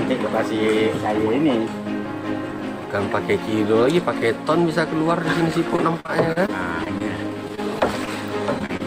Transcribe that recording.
cantik lokasi saya ini. Bukan pakai kilo lagi, pakai ton bisa keluar di sini siput nampaknya kan? ini.